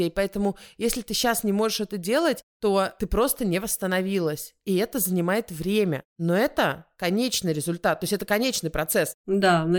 Поэтому, если ты сейчас не можешь это делать, то ты просто не восстановилась. И это занимает время. Но это конечный результат. То есть это конечный процесс. Да,